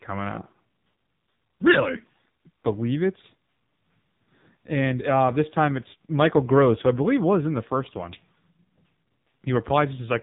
coming out. Really? Believe it and uh, this time it's Michael Gross, who I believe was in the first one. He replies to his